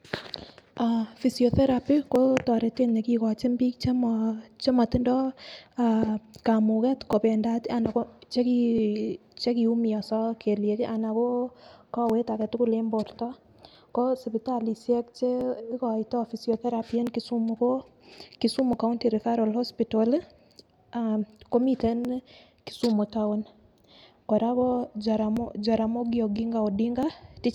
Ah physiotherapy ko toretet nekikochin bik chemo chemotindo ah kamuget kopendat anan cheki chekiumioso kelyek anan ko kowet agetukul en borto. Ko sipitalishek chekiito physiotherapy en [ca]kisumu Kisumu county referral hospital lii ah komiten Kisumu Town ,koraaa ko [cd]Jaramongi okinga Odinga